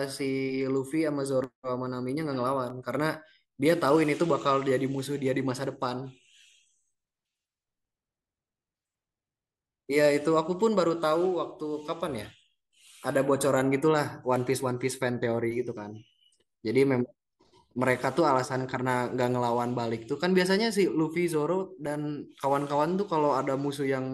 si Luffy sama Zoro sama Naminya nggak ngelawan karena dia tahu ini tuh bakal jadi musuh dia di masa depan. Iya, itu aku pun baru tahu waktu kapan ya? Ada bocoran gitulah One Piece One Piece fan theory gitu kan. Jadi mereka tuh alasan karena nggak ngelawan balik tuh kan biasanya si Luffy, Zoro dan kawan-kawan tuh kalau ada musuh yang